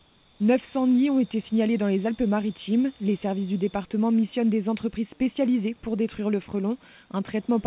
900 nids ont été signalés dans les Alpes-Maritimes. Les services du département missionnent des entreprises spécialisées pour détruire le frelon. Un traitement